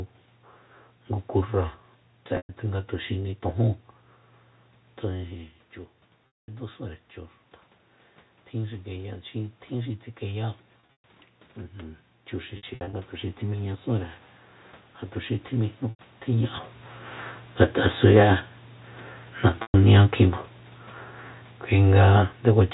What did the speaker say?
kurráa tse'e tse nga tuxi nitojun ijin chu b'endusunre chu xuta tjin xi kenya- tjin xi tsikenya ijin chu xixi'e tse'e nga tuxi timijñasunre ja tuxi tjimijnú tjiña'a ngat'a s'ui'e natjunia kjima kuinga nde kuacha